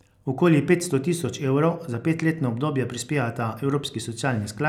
Okoli petsto tisoč evrov za petletno obdobje prispevata Evropski socialni